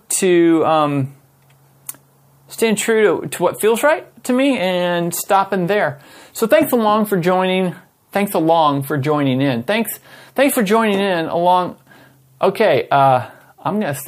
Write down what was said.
to um, staying true to, to what feels right to me and stopping there. So thanks along for joining. Thanks along for joining in. Thanks, thanks for joining in along. Okay, uh, I'm gonna